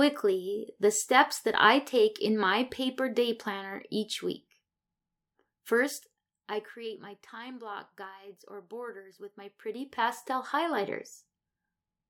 quickly the steps that I take in my paper day planner each week. First, I create my time block guides or borders with my pretty pastel highlighters.